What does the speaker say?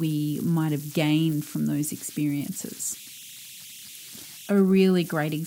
we might have gained from those experiences. A really great